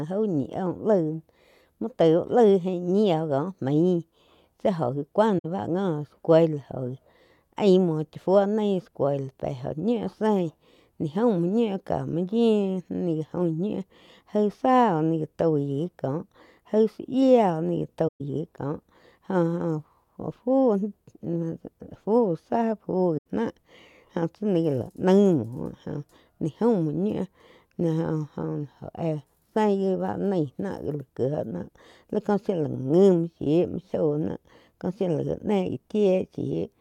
jauh ñih áh uh laih noh muo tai úh laig ain ñi oh có mai tsi óh gá cuain bá ngo escuela jo ain muo chá fuo naih escuela pe jóh ñiu zein ni jaum muo ñiu ká muo yu náh já oin ñiu jai coh záh oh ni gá tói gi kóh aig záh yía oh ni gá toi gi coh jo-jo fu ná fu záh fu gi náh jóh tsi ni gá lah naig muo ni jaum muo ñiu oh-oh éh zein gi bá nai náh gá la quie ná lí có shía la ga ngui muo shiu muo sho ná có shí la ga néh chie